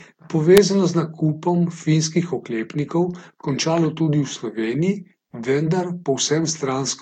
povezano z nakupom finskih oklepnikov, končalo tudi v Sloveniji, vendar povsem stransko.